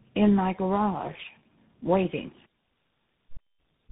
in my garage waiting.